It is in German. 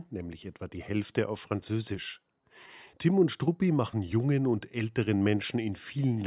nämlich etwa die Hälfte, auf Französisch. Tim und Struppi machen jungen und älteren Menschen in vielen